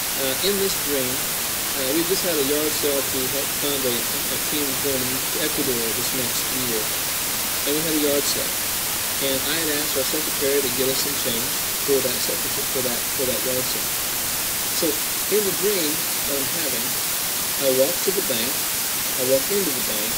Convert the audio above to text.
in this dream uh, we just had a yard sale to help fund a, a team going to, to, Ecuador this next year. And we had a yard sale. And I had asked our secretary to get us some change for that secretary for that for that yard sale. So in the dream that I'm having, I walk to the bank. I walk into the bank